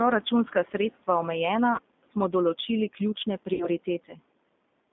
proračunska sredstva omejena, smo določili ključne prioritete.